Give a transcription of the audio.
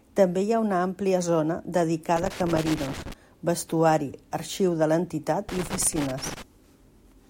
També hi ha una àmplia zona dedicada a camerinos, vestuari, arxiu de l'entitat i oficines.